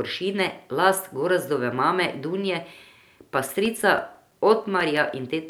površine, last Gorazdove mame Dunje pa strica Otmarja in